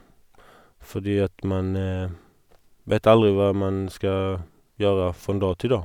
Fordi at man vet aldri hva man skal gjøre fra dag til dag.